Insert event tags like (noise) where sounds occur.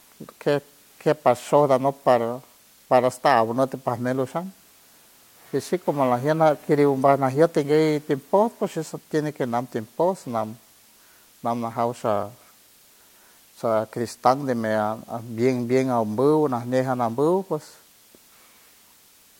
kej- kej pashoj danüt par para hasta awnot pajmuelt ushan y shik como alajien akiriw mbaj najiet tinguey timpoj ps shish tiene que nantempos nam nam najaw sha sha cristan de (hesitation) bien bien ambuw najñe jan anambuw ps